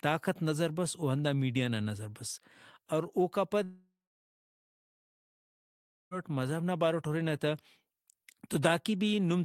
طاقت نظر او ہندا میڈیا نا نظر بس۔ اور اوکا پد باروٹ مذہب نا باروٹ ہُرنہ تہ تو دا کہ بھی نم